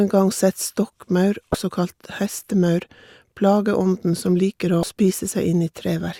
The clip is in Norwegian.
gang sett stokkmaur, også kalt hestemaur, plageånden som liker å spise seg inn i treverket?